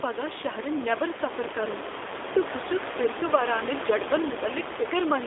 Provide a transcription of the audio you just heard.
پگاہ شہرٕ نٮ۪بر سفر کرن تہٕ بہٕ چُھس فرقہ وارانہٕ جھڑپن مطلق فکر مند